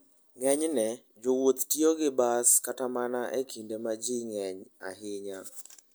Ng'eny jowuoth tiyo gi bas kata mana e kinde ma ji ng'enyie ahinya.